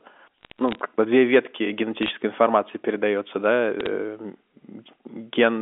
ну, как бы две ветки генетической информации передается, да, э, ген